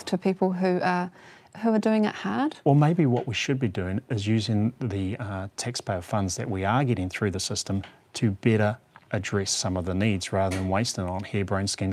to people who are who are doing it hard? Or maybe what we should be doing is using the uh, taxpayer funds that we are getting through the system to better address some of the needs rather than wasting on harebrained schemes